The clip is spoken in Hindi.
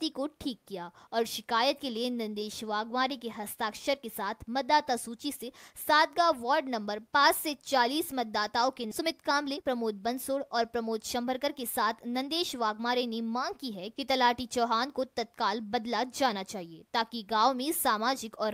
को ठीक किया और शिकायत के लिए नंदेश वाघमारे के हस्ताक्षर के साथ मतदाता सूची से सातगांव वार्ड नंबर पाँच से चालीस मतदाताओं के सुमित कामले प्रमोद बंसोड़ और प्रमोद शंभरकर के साथ नंदेश वाघमारे ने मांग की है कि तलाटी चौहान को तत्काल बदला जाना चाहिए ताकि गाँव में सामाजिक और